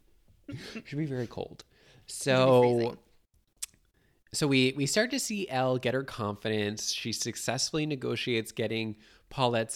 should be very cold. So so we we start to see Elle get her confidence. She successfully negotiates getting Paulette's